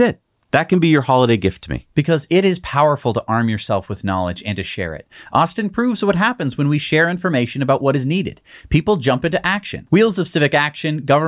it. That can be your holiday gift to me. Because it is powerful to arm yourself with knowledge and to share it. Austin proves what happens when we share information about what is needed. People jump into action. Wheels of civic action,